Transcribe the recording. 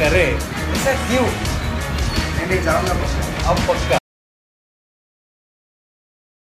करे ऐसा क्यों अब पक्का